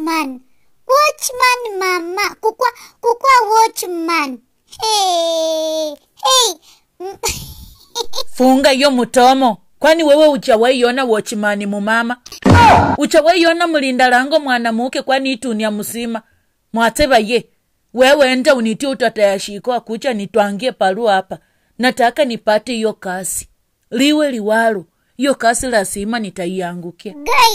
watchman mama kukwa kukwa watchman hey, hey. funga hiyo mutomo kwani wewe yona watchman mumama yona mlinda lango mwana muke kwani itunia musima Mwateba ye wewe enda uniti utatayashiko akucha nitwangie palu hapa nataka nipate hiyo kasi liwe liwalo hiyo kasi lazima nitaiangukia gai